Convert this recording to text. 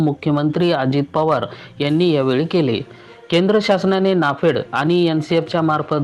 मुख्यमंत्री अजित पवार यांनी यावेळी केले केंद्र शासनाने नाफेड आणि एन सी एफच्या मार्फत